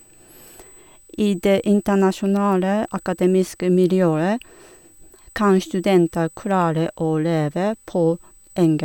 I det internasjonale akademiske miljøet kan studenter klare å leve på